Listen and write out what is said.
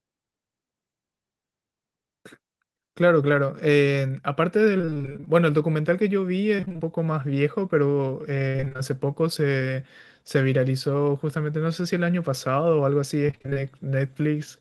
Claro, claro. Eh, aparte del, bueno, el documental que yo vi es un poco más viejo, pero eh, hace poco se, se viralizó justamente, no sé si el año pasado o algo así, es que Net- Netflix